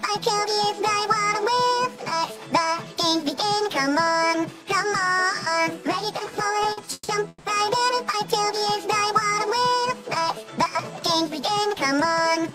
I kill the I wanna win, let the game begin, come on, come on. Ready to follow jump right in and fight till the end. I wanna win. Let the game begin. Come on,